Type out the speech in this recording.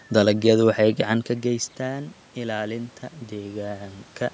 Dalagyadu waxay gacan ka geystaan ??ilaalinta deegaanka